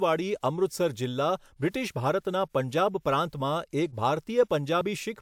અમૃતસર જિલ્લા, બ્રિટિશ ભારતના પંજાબ પ્રાંતમાં એક ભારતીય પંજાબી શીખ